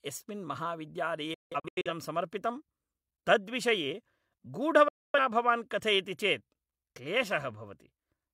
यस्मिन् महाविद्यालये आवेदनं समर्पितं तद्विषये गूढवचसा भवान् कथयति चेत् क्लेशः भवति।